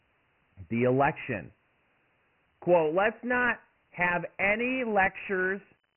the election. Quote, let's not have any lectures,